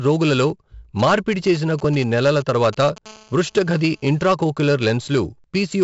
రోగులలో, మార్పిడి చేసిన కొన్ని నెలల తర్వాత పృష్ఠ గది ఇంట్రాకోక్యులర్ లెన్స్లు పిసిఓ